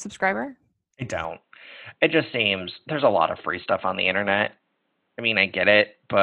subscriber? I don't. It just seems there's a lot of free stuff on the internet. I mean, I get it,